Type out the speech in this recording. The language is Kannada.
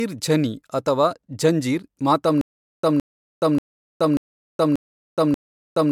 ಝನಿ ಅಥವಾ ಝಂಜೀರ್ ಮಾತಮ್ನಂತಹ